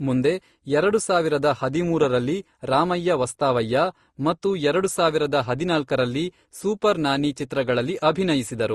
ಮುಂದೆ ಎರಡು ಸಾವಿರದ ಹದಿಮೂರರಲ್ಲಿ ರಾಮಯ್ಯಾ ವಸ್ತಾವಯ್ಯಾ ಮತ್ತು ಎರಡು ಸಾವಿರದ ಹದಿನಾಲ್ಕರಲ್ಲಿ ಸೂಪರ್ ನಾನಿ ಚಿತ್ರಗಳಲ್ಲಿ ಅಭಿನಯಿಸಿದರು.